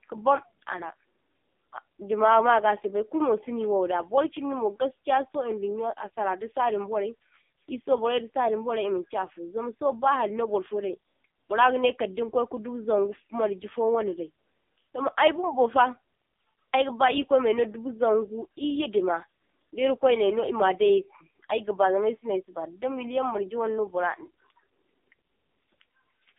ka ban ara, dima magase bar kulu si ni waw da bar chindi mo gaskiya sau idonyo a sara, da sadiŋ borai ir so borai da sadin borai I manchi afo zam so ba hari no barfo dai bara gane kaddiŋ kwai kadu zangu marje fo wane dai, zam ai bumbo fah aiga ba irkwai maino dubu zangu iyye dima da irkwai naino ima dai aise aigaba zama ai sine aisi ba, da miliyaŋ marje wanno bara.